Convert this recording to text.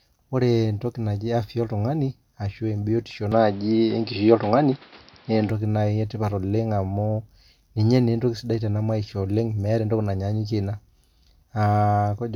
afia oltung'ani ashu tipat oltung'ani naa ninye naa entoki sidi oleng' amu kejo